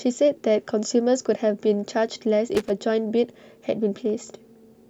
she said that consumers could have been charged less if A joint bid had been placed